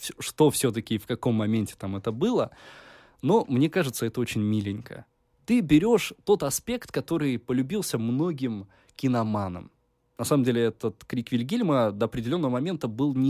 что все-таки и в каком моменте там это было. Но мне кажется, это очень миленько. Ты берешь тот аспект, который полюбился многим киноманам. На самом деле этот крик Вильгельма до определенного момента был